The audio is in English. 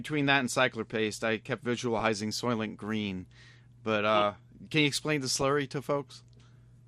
between that and cycler paste, I kept visualizing Soylent Green. But uh, oh. can you explain the slurry to folks?